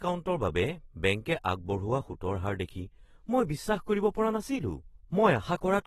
একাউণ্টৰ বাবে বেংকে আগবঢ়োৱা সুতৰ হাৰ দেখি মই বিশ্বাস কৰিব পৰা নাছিলোঁ! মই আশা কৰাতকৈ